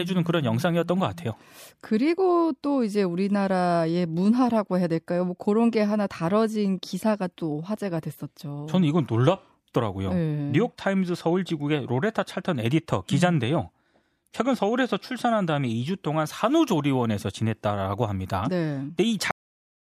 해주는 그런 영상이었던 것 같아요. 그리고 또 이제 우리나라의 문화라고 해야 될까요? 뭐 그런 게 하나 다뤄진 기사가 또 화제가 됐었죠. 저는 이건 놀랍더라고요. 네. 뉴욕 타임즈 서울 지국의 로레타 찰턴 에디터 기자인데요. 최근 서울에서 출산한 다음에 2주 동안 산후조리원에서 지냈다라고 합니다. 네. 근데 이 자신의